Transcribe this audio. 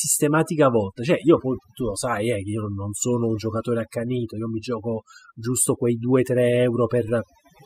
sistematica volta, cioè io poi tu lo sai, eh, che io non sono un giocatore accanito, io mi gioco giusto quei 2-3 euro per